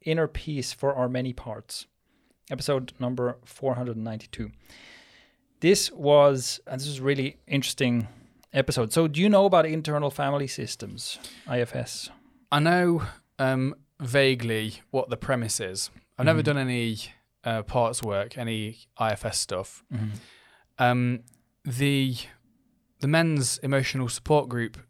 Inner Peace for Our Many Parts, episode number 492. This was, and this is really interesting episode. So, do you know about internal family systems, IFS? I know um, vaguely what the premise is. I've mm. never mm-hmm. done any uh, parts work, any IFS stuff. Mm-hmm. Um, the the men's emotional support group